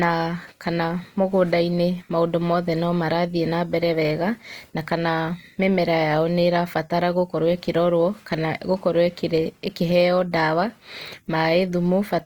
na kana mũgũnda-inĩ maũndũ mothe no marathiĩ na mbere wega. Na kana mĩmera yao nĩrabatara gũkorwo ĩkĩrorwo kana gũkorwo ĩkĩheyo ndawa, maaĩ, thumu,